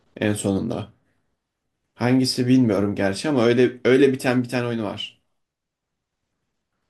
en sonunda. Hangisi bilmiyorum gerçi ama öyle öyle biten bir tane oyunu var.